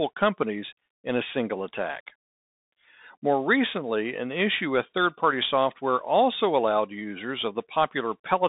companies in a single attack. More recently, an issue with third party software also allowed users of the popular Peloton